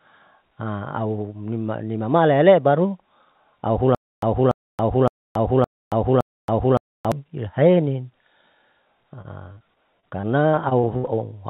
au nimamalaiyale baru auhulan iahenin karna auru